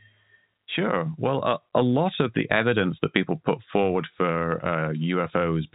Sure. Well, a, a lot of the evidence that people put forward for uh, UFOs